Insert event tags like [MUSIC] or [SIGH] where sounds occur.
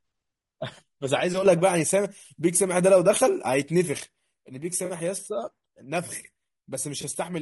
[LAUGHS] بس عايز اقول لك بقى يعني سامح بيك سامح ده لو دخل هيتنفخ ان بيك سامح يا اسطى نفخ بس مش هيستحمل